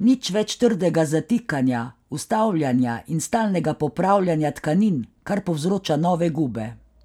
Nič več trdega zatikanja, ustavljanja in stalnega popravljanja tkanin, kar povzroča nove gube.